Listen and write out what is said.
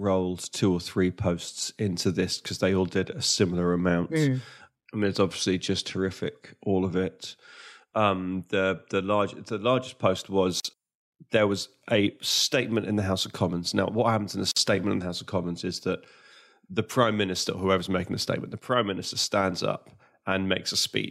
rolled two or three posts into this because they all did a similar amount. Mm. I mean, it's obviously just terrific, all of it. Um, the the large the largest post was there was a statement in the House of Commons. Now, what happens in a statement in the House of Commons is that the Prime Minister, whoever's making the statement, the Prime Minister stands up and makes a speech,